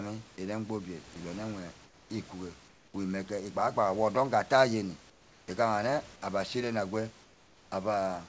ireme gba obio igben enwe ikwhe imege igba-igba wor itte ayeni, igaha nne aua shi ren agwe aua